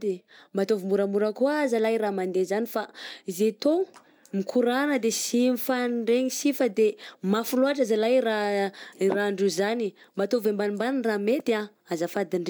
mba ataovy moramora koa a zalahy raha mande zany, zay tôgno mikoragna de sy mifandregny si fa de mafy loatra zalah e raha i rahandreo zany mba ataovy ambanimbany raha mety an azafady